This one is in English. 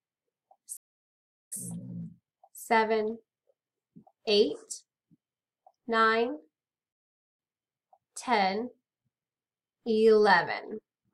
six, seven, eight, nine, ten, eleven.